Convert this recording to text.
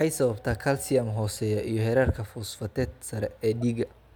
sababtaa kalsiyum hooseeya iyo heerarka fosfateet sare ee dhiigga.